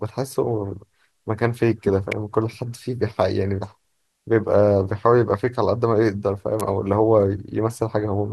وتحسه مكان فيك كده فاهم كل حد فيه بيحقق يعني بيح- بيبقى بيحاول يبقى فيك على قد ما يقدر فاهم او اللي هو يمثل حاجة هو